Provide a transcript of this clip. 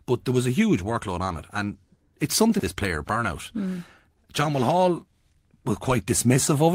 but there was a huge workload on it. And it's something player burnout. Mm. John Mulhall was quite dismissive of